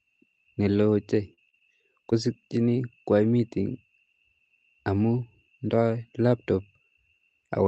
ne loo ochei kosikchini kwai meeting amu ndoi network ako